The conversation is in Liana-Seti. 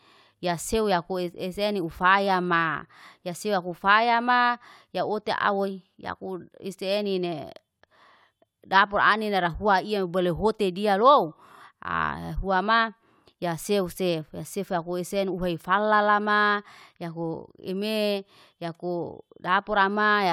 ya sewi ya kuise eni ufaya ma, ya sewa ya kufaya ma, ya oteawoy ya kuise eni ne. Dapur anin ra hua iye belehote diya low, hua ma ya sewa sew ya kaise eni uheifalala ma, ya kuime ya ku dapura maya